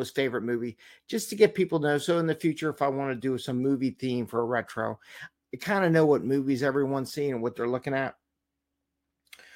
was favorite movie, just to get people to know. So in the future, if I want to do some movie theme for a retro, I kind of know what movies everyone's seeing and what they're looking at.